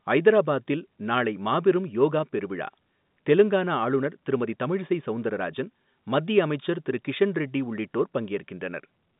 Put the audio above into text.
ஐதராபாத்தில் நாளை மாபெரும் யோகா பெருவிழா தெலங்கானா ஆளுநர் திருமதி தமிழிசை சௌந்தரராஜன், மத்திய அமைச்சர் திரு கிஷண் ரெட்டி உள்ளிட்டோர் பங்கேற்கின்றனர்